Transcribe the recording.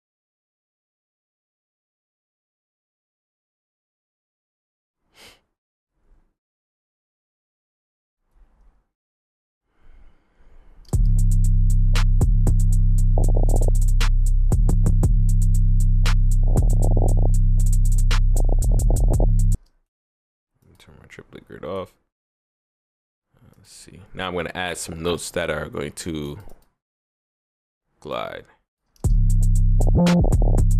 turn my triplet grid off. Let's see. Now I'm going to add some notes that are going to glide.